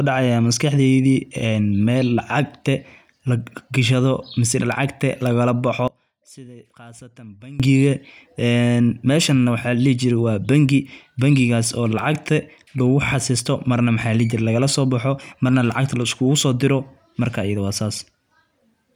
dacayah maskaxdeyda mel lacagta lagashado mise lacagta lagala boxo sidhi qasatan bangiga. Meshan waxa ladihi jire wa bangi bangigas oo lacagta lagu xasesto marna lagala boxo, marna lacagta liskugu sodiro, marka ayadha wa sa.